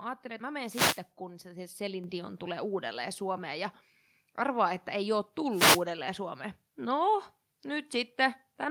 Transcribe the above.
ajattelin, että mä menen sitten, kun se Selintion tulee uudelleen Suomeen ja arvaa, että ei ole tullut uudelleen Suomeen. No, nyt sitten, tänä